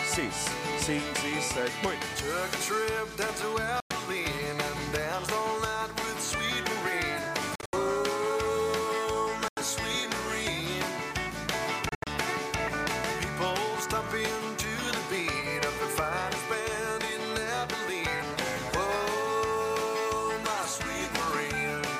Seas. Seas, seas, seas. Took a trip down to Abilene and danced all night with sweet.